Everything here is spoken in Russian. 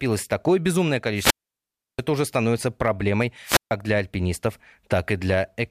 скопилось такое безумное количество это уже становится проблемой как для альпинистов, так и для